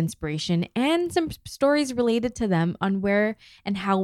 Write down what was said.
inspiration and some stories related to them on where and how